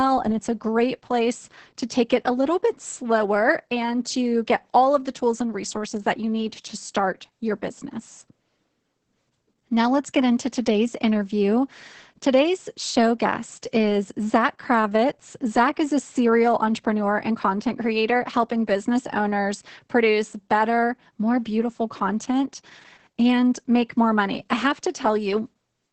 well, and it's a great place to take it a little bit slower and to get all of the tools and resources that you need to start your business. Now, let's get into today's interview. Today's show guest is Zack Kravits. Zack is a serial entrepreneur and content creator, helping business owners produce better, more beautiful content and make more money. I have to tell you,